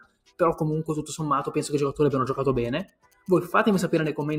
però comunque tutto sommato penso che i giocatori abbiano giocato bene. Voi fatemi sapere nei commenti